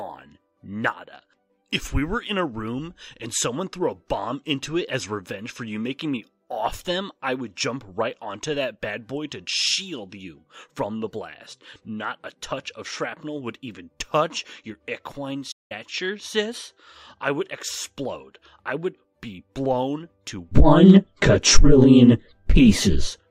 Gone. Nada. If we were in a room and someone threw a bomb into it as revenge for you making me off them, I would jump right onto that bad boy to shield you from the blast. Not a touch of shrapnel would even touch your equine stature, sis. I would explode. I would be blown to one quadrillion pieces